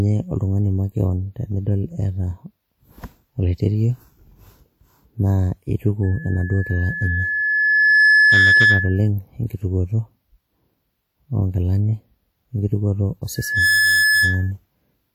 ninye oltung'ani makewon tenidol eeta oloiterio naa ituku enaduo kila enye enetipat oleng enkitukuoto onkilani wenkitukuoto osesen makewon toltung'ani.